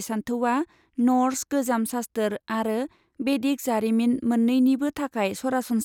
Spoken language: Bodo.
सानथौआ नर्स गोजाम सास्थोर आरो बेदिक जारिमिन मोन्नैनिबो थाखाय सरासनस्रा।